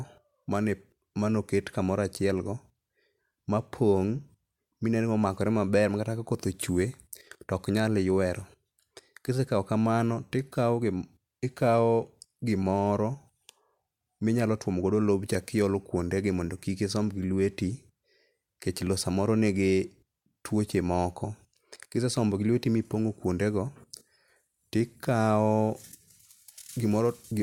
mane manoket mapong# mine ni omakore maber makata ka koth ochwe to ok nyal ywero. Kisetimo kamano, tikao lobcha, tichako iolo kuondegi mondo kik isomb gi lweti, nikech lowo samoro nigi tuoche moko, kise sombo gi lweti mipong'o kuondego, tikawo